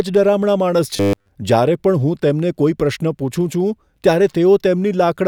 જ ડરામણા માણસ છે. જ્યારે પણ હું તેમને કોઈ પ્રશ્ન પૂછું છું, ત્યારે તેઓ તેમની લાકડાની